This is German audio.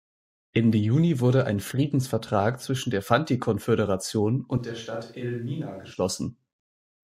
Ende Juni wurde ein Friedensvertrag zwischen der Fanti-Konföderation und der Stadt Elmina geschlossen.